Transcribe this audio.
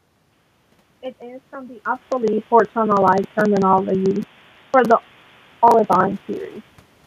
It is from the obsolete "hortonolite" terminology for the olivine series.